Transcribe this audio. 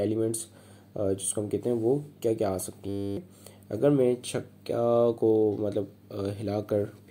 elements uh, जिसको हम कहते हैं वो क्या क्या आ सकती है अगर मैं छक्का को मतलब uh, हिला कर